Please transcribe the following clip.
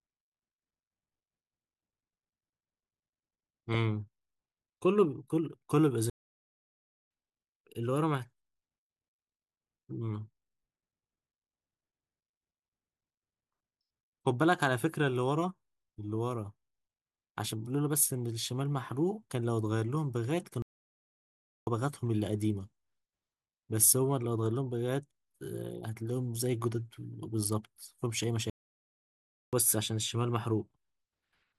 امم كله ب... كل كله بأذنه اللي ورا مح... مم. خد بالك على فكرة اللي ورا اللي ورا عشان بيقولوا له بس ان الشمال محروق كان لو اتغير لهم بغات كانوا بغاتهم اللي قديمة بس هما لو اتغير لهم بغات آه، هتلاقيهم زي الجداد بالظبط مفهمش أي مشاكل بس عشان الشمال محروق